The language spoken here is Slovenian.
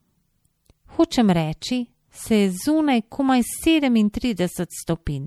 Hočem reči, saj je zunaj komaj sedemintrideset stopinj.